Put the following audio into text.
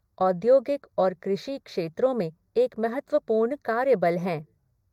औद्योगिक और कृषि क्षेत्रों में एक महत्वपूर्ण कार्यबल हैं।